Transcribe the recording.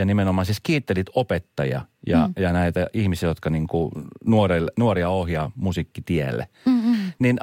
nimenomaan siis kiittelit opettajia ja, mm. ja näitä ihmisiä, jotka niin kuin nuorille, nuoria ohjaa musiikkitielle. Mm-hmm. Niin